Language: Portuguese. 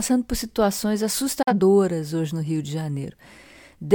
passando por situações assustadoras hoje no Rio de Janeiro.